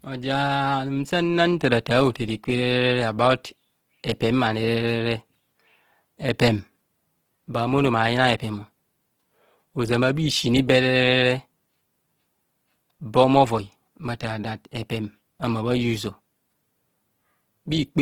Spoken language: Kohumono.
Ozama sana ntharathaa hothene kwene about hepem mani, rere re hepom ba- humono ma baying hepem ozama bha isiin ibe re re he be hamathar nta ara hepem hama bha use. Bha bhe kpa